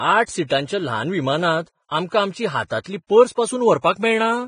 आठ सिटांच्या ल्हान विमानांत आमकां आमची हातांतली पर्स पासून व्हरपाक मेळना?